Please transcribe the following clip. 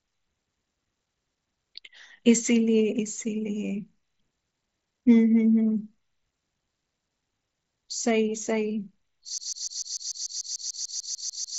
इसीलिए इसीलिए हम्म हम्म हम्म सही सही सही